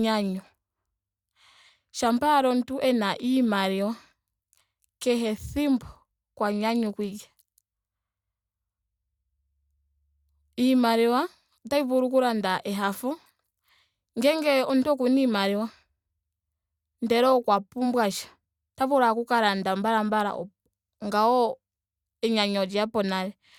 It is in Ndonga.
enyanyu. Shampa ashike omuntu ena iimaliwa kehe thimbo okwa nyanyukwa ashike. Iimaliwa otayi vulu oku landa ehafo, ngele omuntu okuna iimaliwa ndele okwa pumbwa sha ota vulu ashike a ka lande mbala mbala. ngawo enyanyu olyeyapo nale.